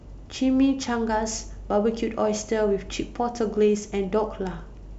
Chimichangas Barbecued Oysters with Chipotle Glaze and Dhokla